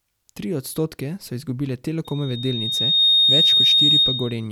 Tri odstotke so izgubile Telekomove delnice, več kot štiri pa Gorenjeve.